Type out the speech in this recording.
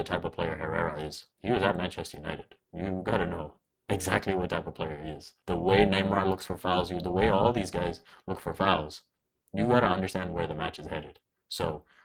type of player Herrera is. He was at Manchester United. You got to know exactly what type of player he is. The way Neymar looks for fouls, you the way all these guys look for fouls you got to understand where the match is headed. So